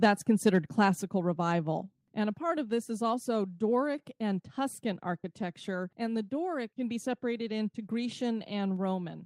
That's considered classical revival. And a part of this is also Doric and Tuscan architecture. And the Doric can be separated into Grecian and Roman.